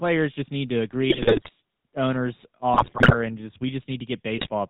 players just need to agree to this owners offer and just we just need to get baseball